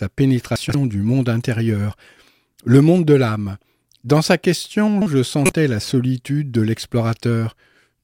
sa pénétration du monde intérieur, le monde de l'âme. Dans sa question, je sentais la solitude de l'explorateur,